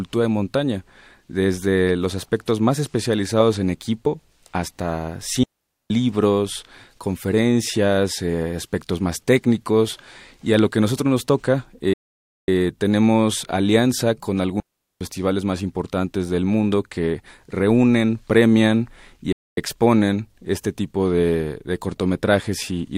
cultura de montaña, desde los aspectos más especializados en equipo, hasta cine, libros, conferencias, eh, aspectos más técnicos y a lo que nosotros nos toca, eh, tenemos alianza con algunos festivales más importantes del mundo que reúnen, premian y exponen este tipo de, cortometrajes y,